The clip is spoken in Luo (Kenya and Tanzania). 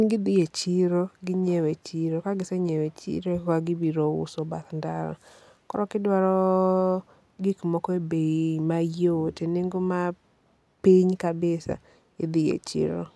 gidhi e chiro ginyieo e chiro ka gisenyieo e chiro koka gibiro uso bath ndara. Koro ka idwaro gik moko e bei mayot, e nengo ma piny kabisa idhi e chiro.